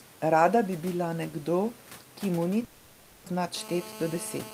Rada bi bila nekdo, ki mu ni znat štet do deset.